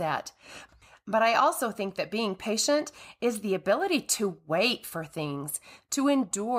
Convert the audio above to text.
upset. But I also think that being patient is the ability to wait for things, to endure,